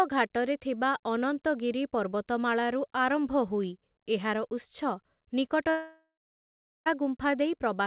ପୂର୍ବଘାଟରେ ଥିବା ଅନନ୍ତଗିରି ପର୍ବତମାଳାରୁ ଆରମ୍ଭ ହୋଇ ଏହାର ଉତ୍ସ ନିକଟରେ ଗୁମ୍ଫା ଦେଇ